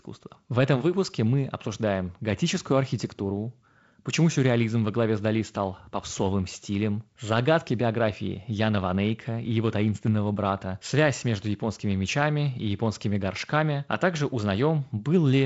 искусства. В этом выпуске мы обсуждаем готическую архитектуру, почему сюрреализм во главе с Дали стал попсовым стилем, загадки биографии Яна Ванейка и его таинственного брата, связь между японскими мечами и японскими горшками, а также узнаем, был ли